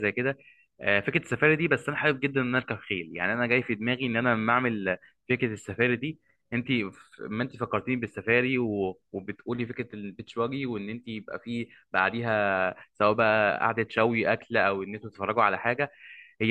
زي كده آه، فكره السفاري دي بس انا حابب جدا ان انا اركب خيل يعني انا جاي في دماغي ان انا لما اعمل فكره السفاري دي انت ما انت فكرتيني بالسفاري و- وبتقولي فكره البيتش واجي وان انت يبقى في بعديها سواء بقى قعده شوي اكل او ان انتوا تتفرجوا على حاجه هي